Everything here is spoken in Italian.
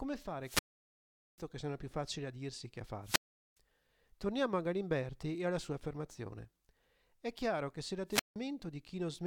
Come fare che sembra più facile a dirsi che a farsi? Torniamo a Galimberti e alla sua affermazione. È chiaro che se l'atteggiamento di chi non